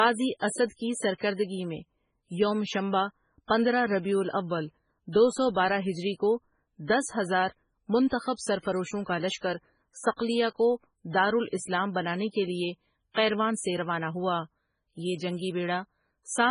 قاضی اسد کی سرگردگی میں یوم شنبہ پندرہ ربیع الاول دو سو بارہ ہجری کو دس ہزار منتخب سرفروشوں کا لشکر صقلیہ کو دارالاسلام بنانے کے لئے قیروان سے روانہ ہوا یہ جنگی بیڑا سات